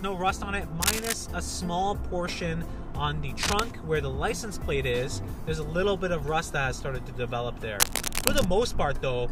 no rust on it, minus a small portion on the trunk where the license plate is, there's a little bit of rust that has started to develop there. For the most part though,